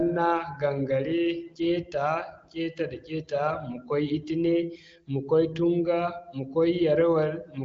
Gangare, Ceta, Ceta-da-ceta, ma koy Tine, ma koy Tuŋga, ma koy Yarewar, ma